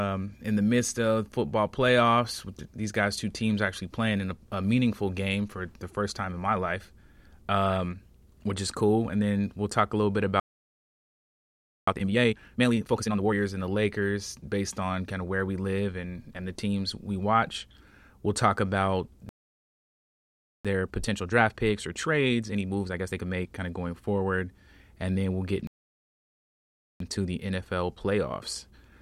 um, in the midst of football playoffs. With these guys, two teams actually playing in a, a meaningful game for the first time in my life. Um, which is cool. And then we'll talk a little bit about the NBA, mainly focusing on the Warriors and the Lakers based on kind of where we live and, and the teams we watch. We'll talk about their potential draft picks or trades, any moves I guess they could make kind of going forward. And then we'll get into the NFL playoffs.